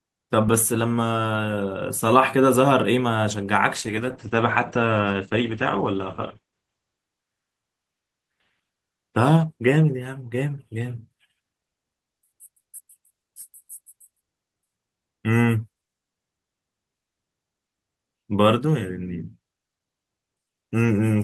طب بس لما صلاح كده ظهر ايه ما شجعكش كده تتابع حتى الفريق بتاعه ولا خ- اه جامد يا عم جامد جامد امم برضو يعني امم